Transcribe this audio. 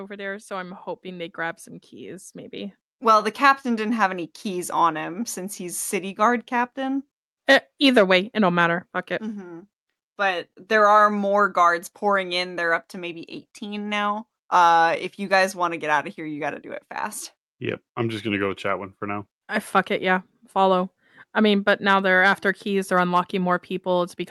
over there, so I'm hoping they grab some keys, maybe. Well, the captain didn't have any keys on him since he's city guard captain. Uh, either way, it don't matter. Fuck it. Mm-hmm. But there are more guards pouring in. They're up to maybe 18 now. Uh, if you guys want to get out of here, you got to do it fast. Yep. I'm just going to go chat one for now. I fuck it. Yeah. Follow. I mean, but now they're after keys. They're unlocking more people. It's